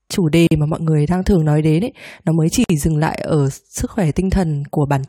chủ đề mà mọi người đang thường nói đến ấy nó mới chỉ dừng lại ở sức khỏe tinh thần của bản